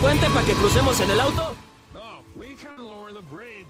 puente para que crucemos en el auto? No, we can lower the bridge.